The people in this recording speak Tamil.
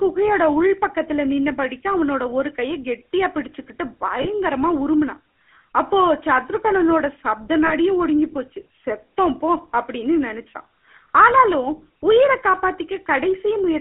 குகையோட உள் பக்கத்துல நின்னபடிக்கு அவனோட ஒரு கையை கெட்டியா பிடிச்சுக்கிட்டு பயங்கரமா உருமுனான் அப்போ சத்ருகணனோட சப்த நாடியும் ஒடுங்கி போச்சு செத்தோம் போ அப்படின்னு நினைச்சான் ஆனாலும் உயிரை காப்பாத்திக்க கடைசி